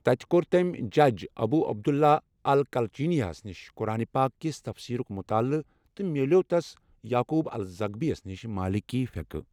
تتہٕ کور تٔمۍ جج ابو عبداللہ الکلچنیہ ہس نش قرآن پاک کس تفسیرک مطالعہٕ تہٕ میٛلیٛوو تس یعقوب الزغبی نش مالیکی فقح